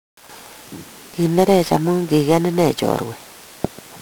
Kinerech amu kiken ine chorwet